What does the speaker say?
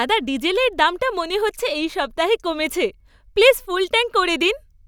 দাদা, ডিজেলের দামটা মনে হচ্ছে এই সপ্তাহে কমেছে। প্লিজ ফুল ট্যাঙ্ক করে দিন।